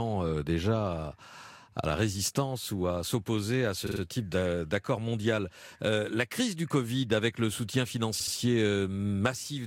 euh, déjà à la résistance ou à s'opposer à ce type d'accord mondial. Euh, la crise du Covid, avec le soutien financier euh, massif